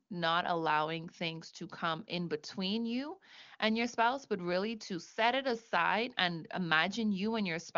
not allowing things to come in between you and your spouse but really to set it aside and imagine you and your